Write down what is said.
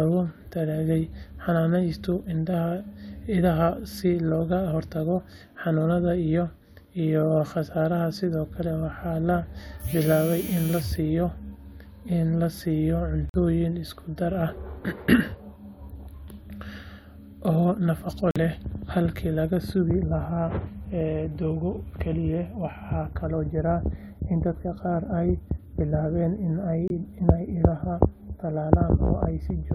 xanaaneynta idaha si looga hortago xanuunada iyo khasaaraha sidoo kale waxaa la bilaabay in la siiyo cuntooyin isku-dar ah oo nafaqo leh halkii laga sugi lahaa doogga keliya waxaa kaloo jira in dadka qaar ay bilaabeen in ay idaha talaalaan oo ay si